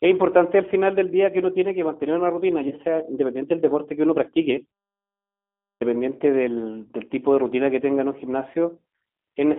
Es importante al final del día que uno tiene que mantener una rutina, ya sea independiente del deporte que uno practique, independiente del, del tipo de rutina que tenga en un gimnasio, es